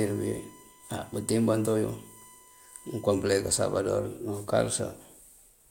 bí, á bëëntíim bantoyíbun unkoompële: káasambodor ní ukáalësa.